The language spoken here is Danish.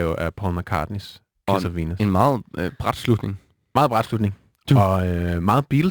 af Paul McCartney's Kiss of Venus. En meget øh, bræt slutning. Meget bræt slutning. Du. Og øh, meget